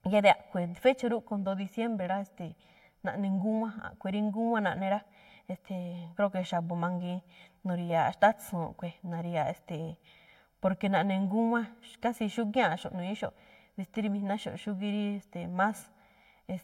yáá de a̱ꞌkhue̱n, fecha rúꞌkhue̱n jndo diciembre rá, ste̱e̱, naꞌne ngúwán, a̱ꞌkhue̱n rí ngúwán naꞌne rá. E̱ste̱e̱, creo que xa̱bo̱ mangiin nu̱ri̱ya̱aꞌ xtátso̱n khue̱, nu̱ri̱ya̱aꞌ ste̱e̱, porque naꞌne ngúwán. Casi xúgiáanꞌxo̱ꞌ nu̱ñi̱íxo̱ꞌ vestir mijnáxo̱ꞌ rí, ste̱e̱, más,